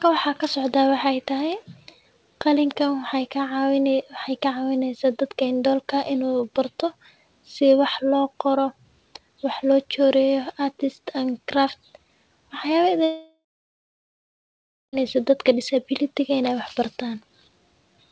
waxaa kasocdaa waxey tahay qalinka waxey kacawinesa art and craft waxyaaba idhil kasicedheneso dadka disability ah in ey wax bartaan.